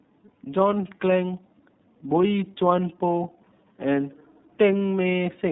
John Clang Boey Chuan Poh and Teng Mah Seng